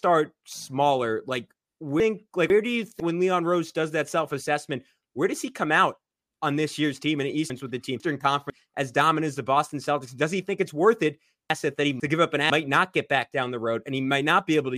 start smaller. Like, where do you think, like, when Leon Rose does that self assessment, where does he come out on this year's team in an Eastern Conference with the team as dominant as the Boston Celtics? Does he think it's worth it to give up an asset that he might not get back down the road and he might not be able to